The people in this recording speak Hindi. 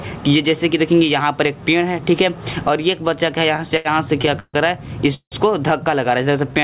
कि ये जैसे कि देखेंगे यहाँ पर एक पेड़ है ठीक है और ये एक बच्चा क्या है यहाँ से यहाँ से क्या कर रहा है इसको धक्का लगा रहा है जैसे पेड़